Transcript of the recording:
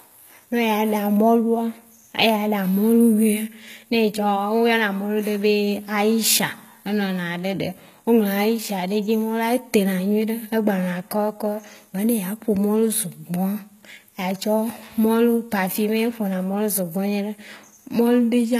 No oya ɖa mɔlua, eya ɖa mɔlu via, o yɔna mɔlu ɖe be Aïcha, enɔna ɖeɖe. O ŋlɔ Aïcha ɖe dzi la ete na nyuiɖe. Egba na kɔkɔ. Vɔa ne eya ƒo mɔlu zogbɔ̃a, a tsɔ mɔlu parfumé eƒona mɔlu zogbɔ̃ nyuiɖe. Mɔlu ɖe tsã